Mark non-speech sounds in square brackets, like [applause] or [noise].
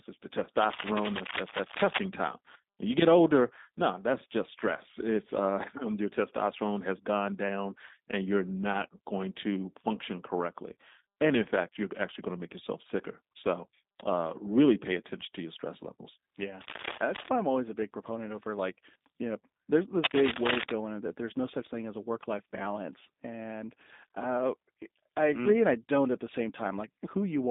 It's the testosterone. That's that's that testing time. When you get older, no, that's just stress. It's uh, [laughs] um, your testosterone has gone down, and you're not going to function correctly and in fact you're actually going to make yourself sicker so uh, really pay attention to your stress levels yeah and that's why i'm always a big proponent over like you know there's this big wave going that there's no such thing as a work life balance and uh, I mm. agree mm. and I don't at the same time. Like who you